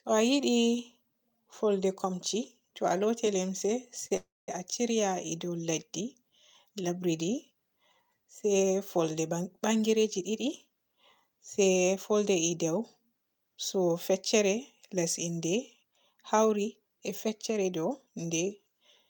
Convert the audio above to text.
Ta a yiɗi folde kumci. To a looti limse se a siirya e ɗou leddi, labri di se folde ba-bangereji didi se folde e ɗou, so feccere les innde hauri e feccere ɗou nde